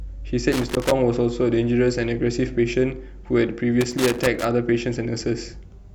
he said Mister Kong was also A dangerous and aggressive patient who had previously attacked other patients and nurses